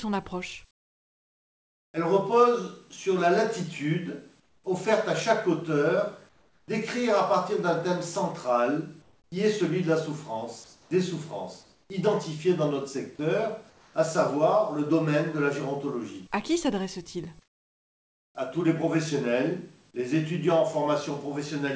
son approche Elle repose sur la latitude offerte à chaque auteur d'écrire à partir d'un thème central qui est celui de la souffrance, des souffrances, identifiées dans notre secteur, à savoir le domaine de la gérontologie. À qui s'adresse-t-il à tous les professionnels, les étudiants en formation professionnalisante,